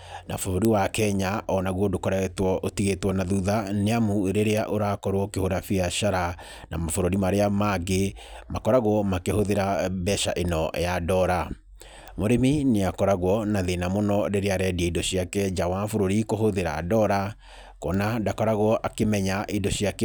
na bũrũri wa Kenya onaguo ndũkoretwo ũtigĩtwo nathutha nĩamu rĩrĩa ũrakorwo ũkĩhũra biacara na mabũrũri marĩa mangĩ, makoragwo makĩhũthĩra mbeca ĩno ya ndora. Mũrĩmi nĩakoragwo na thĩna mũno rĩrĩa arendia indo ciake nja wa bũrũri kũhũthĩra ndora kwona ndakoragwo akĩmenya indo ciake